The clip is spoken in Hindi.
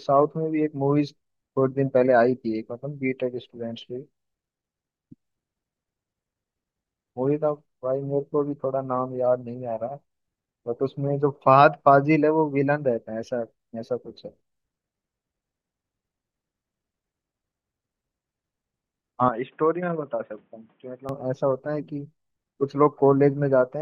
साउथ में भी एक मूवीज थोड़े दिन पहले आई थी एक मतलब बीटेक स्टूडेंट्स की मूवी का भाई मेरे को भी थोड़ा नाम याद नहीं आ रहा बट उसमें जो फहद फाजिल है वो विलन रहता है ऐसा ऐसा कुछ है हाँ स्टोरी में बता सकता हूँ कि मतलब ऐसा होता है कि कुछ लोग कॉलेज में जाते